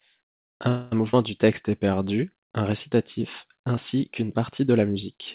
Un mouvement du texte est perdu, un récitatif, ainsi qu'une partie de la musique.